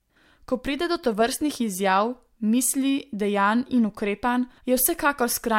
Ko pride do tovrstnih izjav, misli, dejanj in ukrepanj, je vsekakor skrajno